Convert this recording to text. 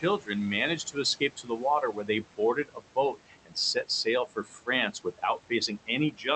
children managed to escape to the water where they boarded a boat and set sail for France without facing any justice